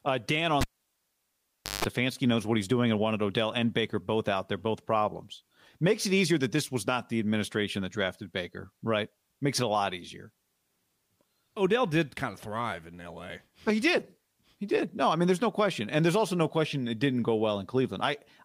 Uh, Dan on Stefanski knows what he's doing and wanted Odell and Baker both out. They're both problems. Makes it easier that this was not the administration that drafted Baker, right? Makes it a lot easier. Odell did kind of thrive in LA. But he did. He did. No, I mean, there's no question. And there's also no question it didn't go well in Cleveland. I,